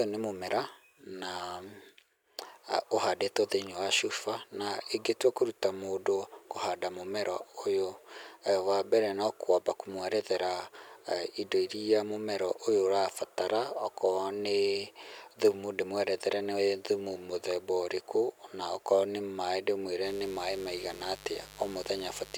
nĩ mũmera na ũhandĩtwo thĩiniĩ wa cuba na ingĩtua kũruta mũndũ kũhanda mũmera ũyũ, wa mbere no kwamba kũmwerethera indo iria mũmera ũyũ ũrabatara, akorwo nĩ thumu ndĩmwerethere nĩ thumu mũthemba ũrĩkũ na akorwo nĩ maaĩ ndĩmwĩre nĩ maaĩ maigana atĩa o mũthenya abatiĩ